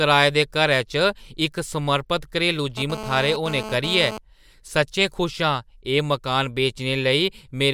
कराए दे घरै च इक समर्पत घरेलू जिम थाह्‌र होने करियै सच्चैं खुश आं-एह् मकान बेचने लेई मेरे